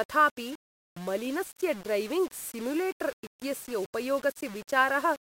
तथापि मलिनस्य driving simulator इत्यस्य उपयोगस्य विचारः